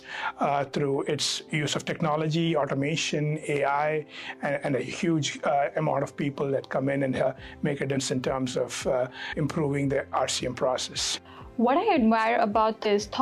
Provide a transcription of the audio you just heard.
uh, through its use of technology, automation, AI, and, and a huge uh, amount of people that come in and make a difference in terms of uh, improving the RCM process. What I admire about is